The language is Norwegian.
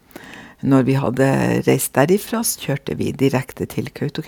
Når vi hadde reist derifra, så kjørte vi direkte til Kautokeino.